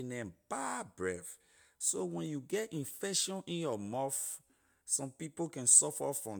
neh bad breath so when you get infection in your mouth some people can suffer from